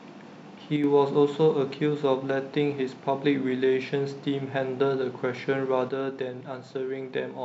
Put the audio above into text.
he was also accused of letting his public relations team handle the questions rather than answering them